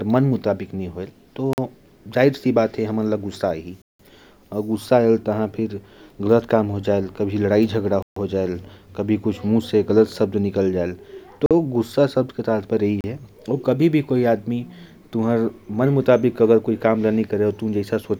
मन मुताबिक नहीं होता, तो गुस्सा आता है। या कोई काम बिगड़ जाता है या गलत हो जाता है, तो भी गुस्सा आता है। गुस्से को कंट्रोल में रखना चाहिए और शांत दिमाग से काम लेना चाहिए। डॉक्टर ने भी कहा है कि गुस्से से बहुत सारी